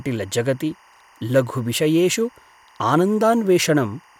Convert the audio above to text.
जटिलजगति लघुविषयेषु आनन्दान्वेषणं